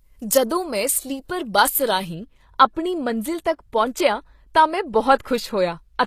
ਜਦੋਂ ਮੈਂ sleeper bus ਰਾਹੀਂ ਆਪਣੀ ਮੰਜ਼ਿਲ ਤੱਕ ਪਹੁੰਚਿਆ ਤਾਂ ਮੈਂ ਬਹੁਤ ਖੁਸ਼ ਹੋਇਆ